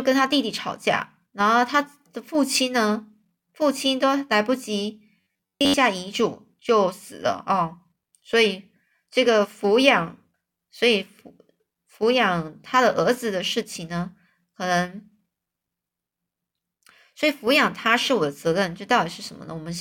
跟他弟弟吵架，然后他的父亲呢，父亲都来不及立下遗嘱就死了哦，所以这个抚养，所以抚抚养他的儿子的事情呢，可能，所以抚养他是我的责任，这到底是什么呢？我们继